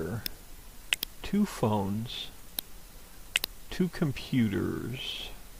Two phones. Two computers.